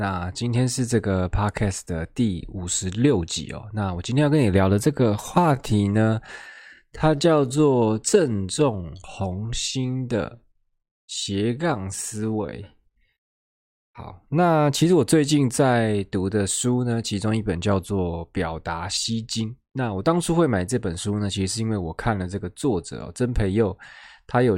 那今天是这个 podcast 的第五十六集哦。那我今天要跟你聊的这个话题呢，它叫做“正中红心的斜杠思维”。好，那其实我最近在读的书呢，其中一本叫做《表达吸金》。那我当初会买这本书呢，其实是因为我看了这个作者哦，曾培佑，他有